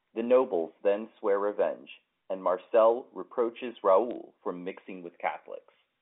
The nobles then swear revenge, and Marcel reproaches Raoul for mixing with Catholics.